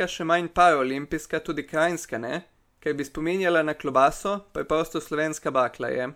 še manj paraolimpijska, tudi kranjska ne, ker bi spominjala na klobaso, preprosto slovenska bakla je.